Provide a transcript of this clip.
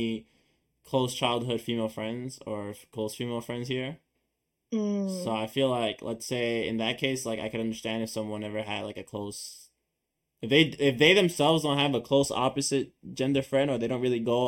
any close childhood female friends or close female friends here. Mm. So I feel like let's say in that case like I could understand if someone ever had like a close if they if they themselves don't have a close opposite gender friend or they don't really go